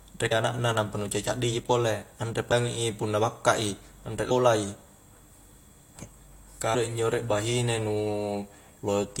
riekki anakna nampa nu caddi-caddi ji pole, anre pole pa'bojangi i punna bakka i, anre lampasikola i ka injo riek bahine lohe